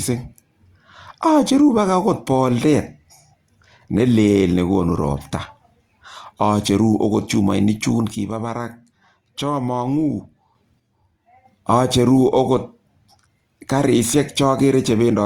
mising, ocheru bakaa okot boldet neleel nekonu robta, ocheru okot chumoinik chuun kibobarak chomong'u, ocheru okot karishek chokeree chebendote